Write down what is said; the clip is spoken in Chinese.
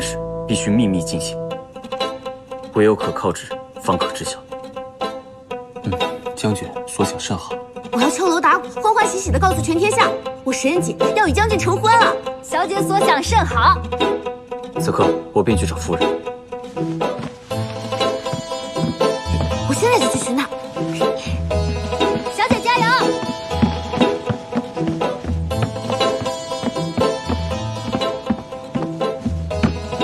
事必须秘密进行，唯有可靠之人方可知晓。嗯，将军所想甚好。我要敲锣打鼓，欢欢喜喜地告诉全天下，我沈人杰要与将军成婚了。小姐所想甚好。此刻，我便去找夫人。